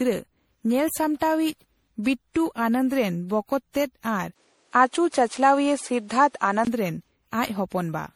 ᱧᱮᱞᱥᱟᱢᱴᱟᱣᱤᱡ ᱵᱤᱴᱴᱩ ᱟᱱᱚᱱᱫᱚ ᱨᱮᱱ ᱵᱚᱠᱚᱛᱛᱮᱫ ᱟᱨ ᱟᱪᱩ ᱪᱟᱪᱞᱟᱣᱤᱣᱟᱹ ᱥᱤᱨᱫᱷᱟᱨᱛᱷᱚ ᱟᱱᱚᱱᱫᱚ ᱨᱮᱱ ᱟᱡ ᱦᱚᱯᱚᱱᱵᱟ ᱾